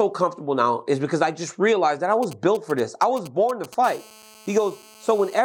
comfortable now is because I just realized that I was built for this. I was born to fight. He goes, So when